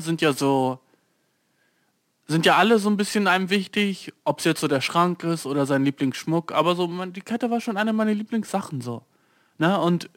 sind ja so, sind ja alle so ein bisschen einem wichtig, ob es jetzt so der Schrank ist oder sein Lieblingsschmuck, aber so man, die Kette war schon eine meiner Lieblingssachen so. Ne? Und